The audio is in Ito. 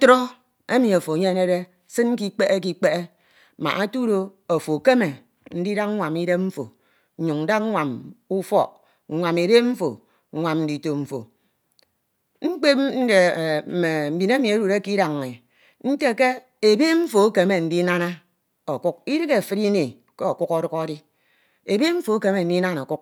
tro. emi ofo enyenede sin ke ikpehe ke ikpehe. mbak etudo ofo ekeme ndida nwam mfo nnyuñ nda nwam ufok. nwam ebe mfo. nwam ndito ufo. mkpep mbin emi edude ke idak inh nte ke ebe mfo ekeme ndinana okuk. idighe efuri imi ke okuk ọduk edi. Ebe mfo ekeme. Ndinana okuk